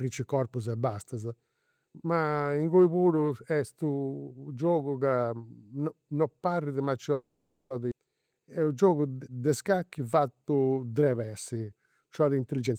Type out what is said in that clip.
arricis corpus e basta. Ma inguni puru est u' giogu ca, non parrit, ma nci 'olit, est u' giogu de scacchi fatu de pressi. Nci 'olit